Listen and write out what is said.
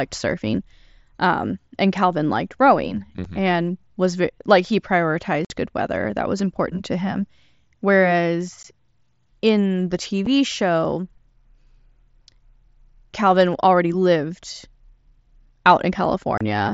liked surfing, um, and Calvin liked rowing, mm-hmm. and was ve- like he prioritized good weather. That was important to him. Whereas in the TV show, Calvin already lived out in California,